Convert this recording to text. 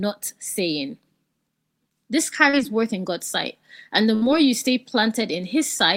not saying? This carries worth in God's sight. And the more you stay planted in His sight,